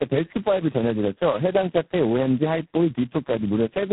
베스트 5 전해드렸죠. 해당 차트에 OMG, 하이보이, 디토까지 무려 3곡을